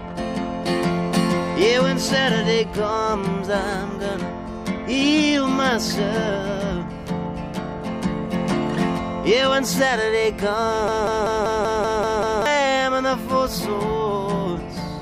Saturday comes, I'm gonna heal myself. Yeah, when Saturday comes, lamb and the four swords,